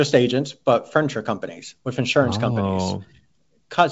just agents, but furniture companies with insurance oh. companies, Co- some